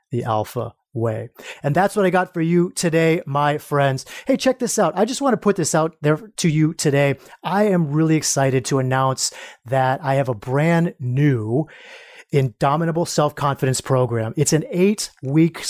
the alpha way. And that's what I got for you today, my friends. Hey, check this out. I just want to put this out there to you today. I am really excited to announce that I have a brand new Indomitable Self Confidence Program. It's an eight weeks